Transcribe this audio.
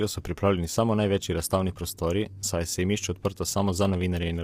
so pripravljeni samo največji razstavni prostori, saj je sejmišče odprto samo za novinarje in